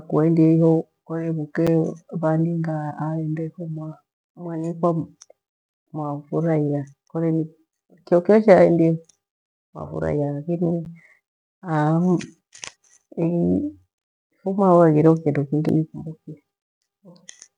akuendie iho kole muke valinga aende homwanikwa mwafurahia kole ni iki kyokyo she aendie mwafurahia ifuma ho haghireho kindi kingi nikumbukie hoo.